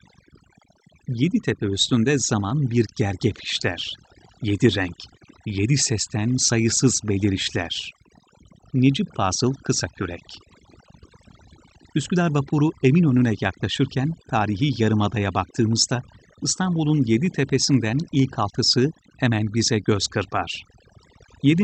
Yedi tepe üstünde zaman bir gerge işler. Yedi renk, yedi sesten sayısız belirişler. Necip Fazıl Kısa Kısakürek Üsküdar vapuru emin önüne yaklaşırken tarihi yarımadaya baktığımızda İstanbul'un yedi tepesinden ilk altısı hemen bize göz kırpar.